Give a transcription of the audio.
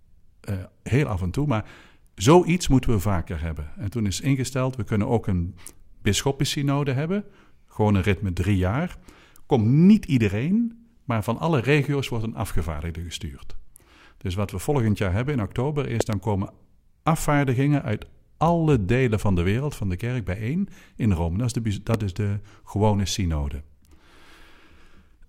eh, heel af en toe, maar Zoiets moeten we vaker hebben. En toen is ingesteld, we kunnen ook een synode hebben. Gewoon een ritme drie jaar. Komt niet iedereen, maar van alle regio's wordt een afgevaardigde gestuurd. Dus wat we volgend jaar hebben in oktober is, dan komen afvaardigingen uit alle delen van de wereld, van de kerk, bijeen in Rome. Dat is de, dat is de gewone synode.